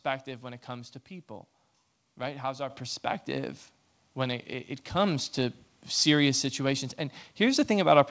perspective when it comes to people? Right? How's our perspective when it, it comes to serious situations? And here's the thing about our